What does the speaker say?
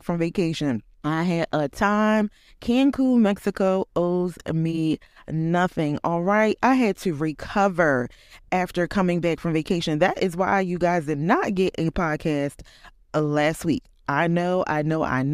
from vacation. I had a time. Cancun, Mexico owes me nothing. All right. I had to recover after coming back from vacation. That is why you guys did not get a podcast uh, last week. I know, I know, I